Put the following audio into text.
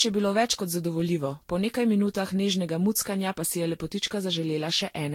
je bilo več kot zadovoljivo, po nekaj minutah nežnega muckanja pa si je lepotička zaželela še